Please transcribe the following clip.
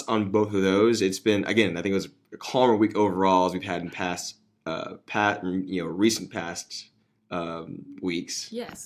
on both of those? It's been, again, I think it was a calmer week overall as we've had in past, uh, past you know, recent past um, weeks. Yes,